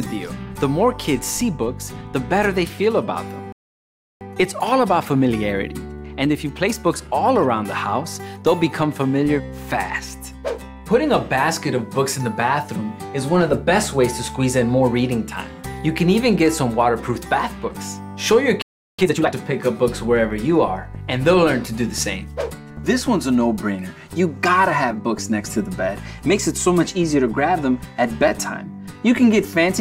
deal. The more kids see books, the better they feel about them. It's all about familiarity. And if you place books all around the house, they'll become familiar fast. Putting a basket of books in the bathroom is one of the best ways to squeeze in more reading time. You can even get some waterproof bath books. Show your kids that you like to pick up books wherever you are, and they'll learn to do the same. This one's a no-brainer. You gotta have books next to the bed. makes it so much easier to grab them at bedtime. You can get fancy